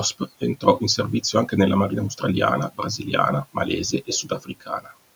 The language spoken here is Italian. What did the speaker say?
Wasp entrò in servizio anche nella marina australiana, brasiliana, malese e sudafricana.